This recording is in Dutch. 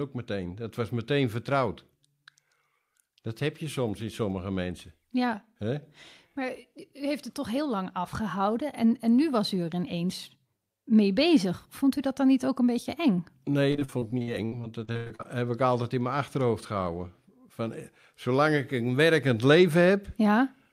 ook meteen. Dat was meteen vertrouwd. Dat heb je soms in sommige mensen. Ja. Maar u heeft het toch heel lang afgehouden en, en nu was u er ineens mee bezig. Vond u dat dan niet ook een beetje eng? Nee, dat vond ik niet eng, want dat heb ik, heb ik altijd in mijn achterhoofd gehouden. Van, eh, zolang ik een werkend leven heb, ja.